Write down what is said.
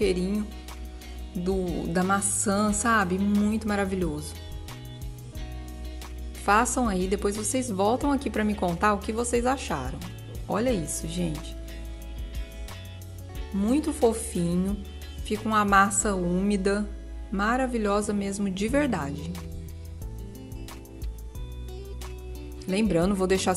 cheirinho do, da maçã, sabe? Muito maravilhoso. Façam aí, depois vocês voltam aqui para me contar o que vocês acharam. Olha isso, gente. Muito fofinho, fica uma massa úmida, maravilhosa mesmo de verdade. Lembrando, vou deixar